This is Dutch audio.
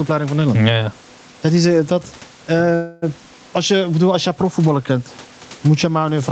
jeugdopleidingen van Nederland. Ja. Dat is, eh, dat, eh, als, je, ik bedoel, als je profvoetballer kent, dan moet je maar nu